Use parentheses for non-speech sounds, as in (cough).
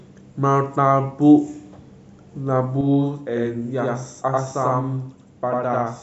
Murtabak Lembu and (unintelligible) Asam Pedas